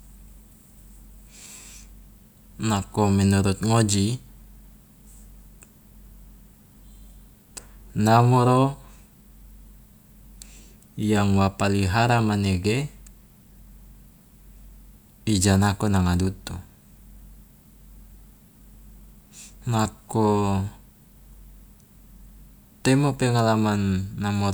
Nako menurut ngoji, namoro yang wa palihara manege i ja nako nanga dutu. Nako temo pengalaman namoro